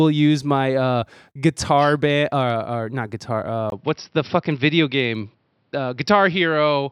will use my uh, guitar band uh, or not guitar. Uh, what's the fucking video game? Uh, guitar Hero.